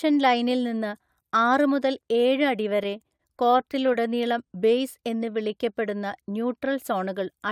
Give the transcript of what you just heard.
ലൈനിൽ നിന്ന് ആറ് മുതൽ ഏഴ് അടി വരെ കോർട്ടിലുടനീളം ബേസ് എന്ന് വിളിക്കപ്പെടുന്ന ന്യൂട്രൽ സോണുകൾ